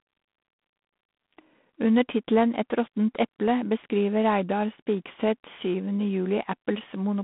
Under tittelen "Et råttent eple" beskriver Reidar Spigseth 7. juli Apples